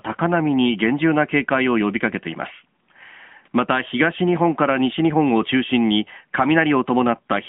高波に厳重な警戒を呼びかけていますまた東日本から西日本を中心に雷を伴った非